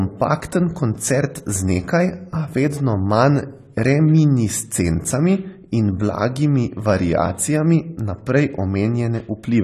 Kompakten koncert z nekaj, a vedno manj reminiscencami in blagimi variacijami na prej omenjene vplive.